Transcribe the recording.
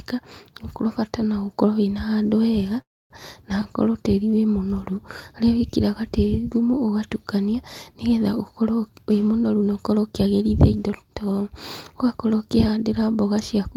bata no gũkorwo wĩna handũ hega, na hakorwo tĩrĩ wĩ mũnoru, haria wĩkĩraga tĩri thumu ũgatukania, nĩ getha ũkorwo wĩ mũnoru na ũkorwo ũkĩagĩrithia indo ta ũũ. Ũgakorwo ũkĩhandĩra mboga ciaku